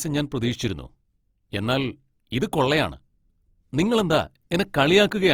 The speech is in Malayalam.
ഞാൻ പ്രതീക്ഷിച്ചിരുന്നു, എന്നാൽ ഇത് കൊള്ളയാണ്! നിങ്ങളെന്താ എന്നെ കളിയാക്കുകയാണോ?